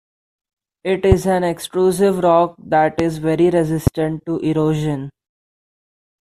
It is an extrusive rock that is very resistant to erosion.